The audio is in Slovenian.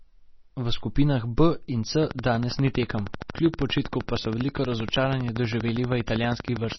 V skupinah B in C danes ni tekem, kljub počitku pa so veliko razočaranje doživeli v italijanski